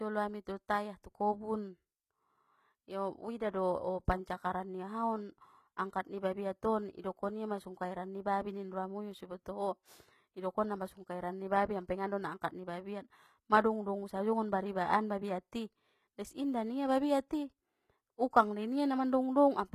najolo ami dot ayah tu kobun, uida do pancakaran ni aha on, angkat ni babiat on idokon ia ma sungkaeran ni babi nin roamuyu so iboto ho, idokonna ma songon kaeran ni babi ampengan do na angkat ni babiat, mang dung dungu sajo nggon bariba an babiati, les inda ningia babaiat i, ukang dei ninggia na mandoung doung